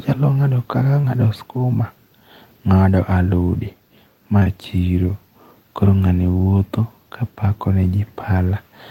chal ni ong'ado ka, ong'ado skuma. Ng'ado alode. Ma chiro. Koro ng'ani wuotho ka pako ne ji pala.